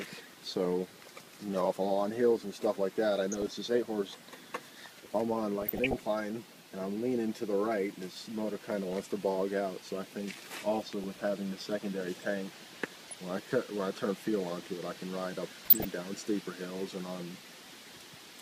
so you know if I'm on hills and stuff like that I know this is 8 horse if I'm on like an incline and I'm leaning to the right. This motor kind of wants to bog out, so I think also with having the secondary tank, when I, cut, when I turn fuel onto it, I can ride up and down steeper hills and on